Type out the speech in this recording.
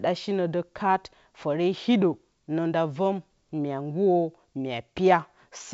ɗa shinǝdǝ kat fǝre hɨdǝ nǝ nda vǝm mye ngurǝ mye piya sǝ